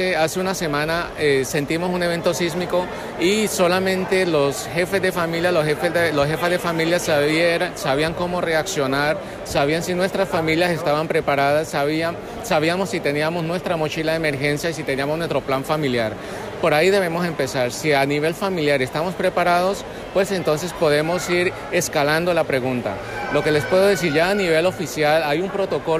hace una semana eh, sentimos un evento sísmico y solamente los jefes de familia, los jefes de, los de familia sabían, sabían cómo reaccionar, sabían si nuestras familias estaban preparadas, sabían, sabíamos si teníamos nuestra mochila de emergencia y si teníamos nuestro plan familiar por ahí debemos empezar. Si a nivel familiar estamos preparados, pues entonces podemos ir escalando la pregunta. Lo que les puedo decir ya a nivel oficial, hay un protocolo